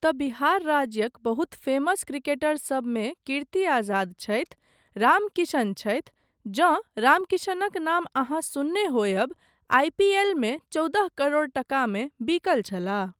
तऽ बिहार राज्यक बहुत फेमस क्रिकेटरसब मे कीर्ति आज़ाद छथि, रामकिशन छथि, जँ रामकिशनक नाम अहाँ सुनने होयब, आई पी एलमे चौदह करोड़ टकामे बिकल छलाह।